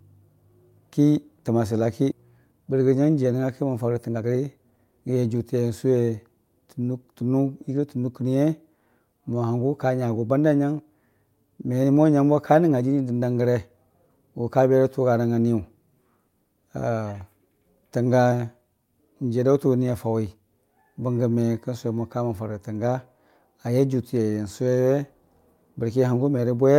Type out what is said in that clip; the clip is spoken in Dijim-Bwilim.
ki təm a silaki bəri gərə nyang jii a nəngnga kimən farə tənga gəri gən yai jʊtə n'sʊwe tənʊ yəgiira tənukku niiye mo n'hangʊ ka nyagʊ nyang memo nyangbo kan nəngnga jənii dəndang gəre wʊka berərə tʊgarang a niyʊ tənga n'jii ania daʊtən ba faʊwi bə ngə n'me kən sʊwe mo kamən farə tənga ayai jutiyaiyən suweiye bərki n'hangʊ mera bwayar.